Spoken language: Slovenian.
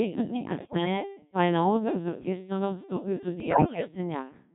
Leto dni kasneje pa je na oder z orkestrom stopil tudi Jan Plestenjak.